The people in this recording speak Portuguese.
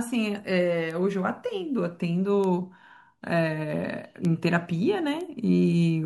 assim, é, hoje eu atendo, atendo é, em terapia, né? E